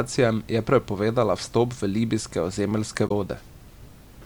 je prepovedala vstop v libijske ozemeljske vode.